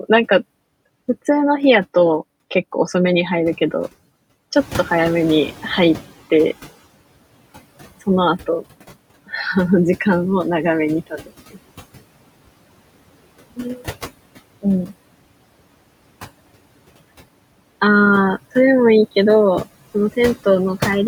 う、なんか普通の日やと結構遅めに入るけど、ちょっと早めに入って、その後、時間を長めに取るっていうね。うん。ああ、それもいいけど、その銭湯の帰